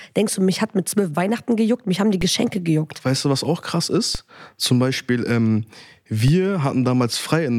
denkst du, mich hat mit zwölf Weihnachten gejuckt, mich haben die Geschenke gejuckt. Weißt du, was auch krass ist? Zum Beispiel, ähm, wir hatten damals frei in